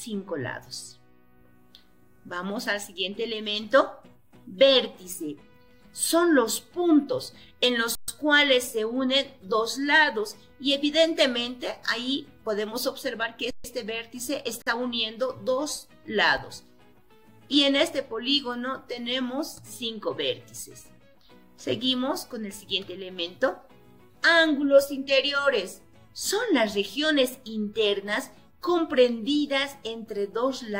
cinco lados. Vamos al siguiente elemento, vértice son los puntos en los cuales se unen dos lados y evidentemente ahí podemos observar que este vértice está uniendo dos lados. Y en este polígono tenemos cinco vértices. Seguimos con el siguiente elemento. Ángulos interiores. Son las regiones internas comprendidas entre dos